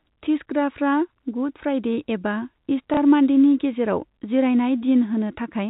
थिसग्राफ्रा good Friday एबा Easter मानदेनि गेजेराव जिरायनाय दिन होनो थाखाय